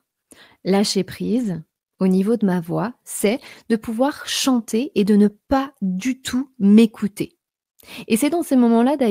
lâcher prise, au niveau de ma voix, c'est de pouvoir chanter et de ne pas du tout m'écouter. Et c'est dans ces moments-là